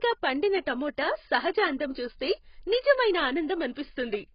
పండిన టమోటా సహజ అందం చూస్తే నిజమైన ఆనందం అనిపిస్తుంది.